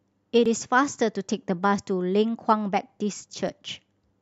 it is faster to take the bus to Leng Kwang Baptist Church